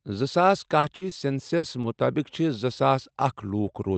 زٕساس کاہ چیہٕ سینسس مُطابق چھ زٕساس اکھَ لۄکھ